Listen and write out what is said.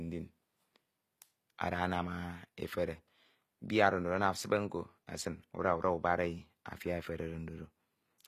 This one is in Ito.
emen ndi emen ada Anam efere bia Oro ndodo anam esibe nko eke afo unade unam afia efere Oro ndodo